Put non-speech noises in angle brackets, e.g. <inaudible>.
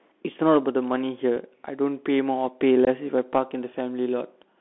<noise> it's not about the money here I don't pay more or pay less if I park in the family lot